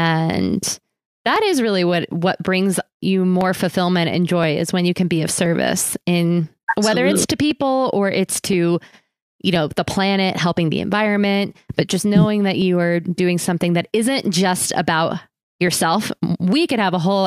And that is really what what brings you more fulfillment and joy is when you can be of service in Absolutely. whether it's to people or it's to you know the planet helping the environment but just knowing that you are doing something that isn't just about yourself. We could have a whole